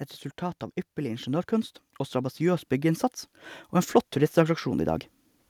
Et resultat av ypperlig ingeniørkunst og strabasiøs byggeinnsats, og en flott turistattraksjon i dag.